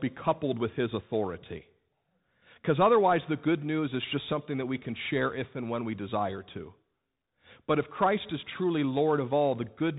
be coupled with his authority. Because otherwise, the good news is just something that we can share if and when we desire to. But if Christ is truly Lord of all, the good